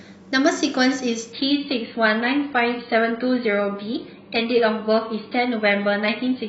number sequence is T six one nine five seven two zero B and date of birth is ten November nineteen